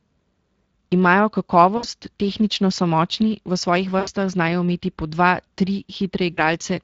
Imajo kakovost, tehnično so močni, v svojih vrstah znajo imeti po dva, tri hitre igralce,